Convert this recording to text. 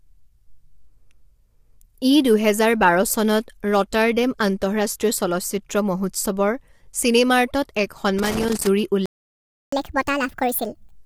ই দুহেজাৰ বাৰ চনত ৰটাৰডেম আন্তঃৰাষ্ট্ৰীয় চলচ্চিত্ৰ মহোৎসৱৰ চিনেমাৰ্টত এক সন্মানীয় জুৰি উল্লেখ বঁটা লাভ কৰিছিল।